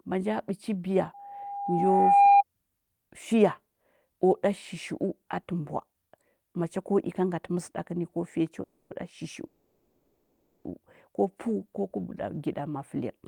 manja bəchibiya, njo fiya njo o ɗa shishiu atə mbwa macha ko i cha ki ngati məsəsaka ni ko fira cho ɗa shishiu ko pəu ko ku njo gida mafəl yana